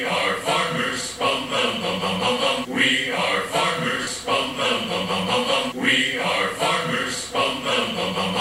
are farmers, bum bum bum bum bum bum. We are farmers, bum bum bum bum bum bum. We are farmers, bum bum bum bum